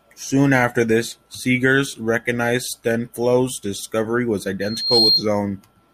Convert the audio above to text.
Soon after this, Seegers recognised Stenflo's discovery was identical with his own.